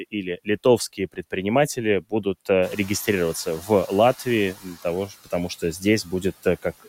или литовские предприниматели будут регистрироваться в Латвии, для того, потому что здесь будет, как